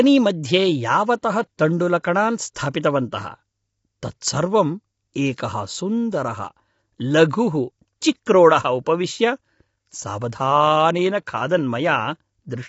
बाल्कनीमध्ये यावतः तण्डुलकणान् स्थापितवन्तः तत् सर्वं एकः सुन्दरः लघुः चिक्रोडः उपविश्य सावधानेन खादन् मया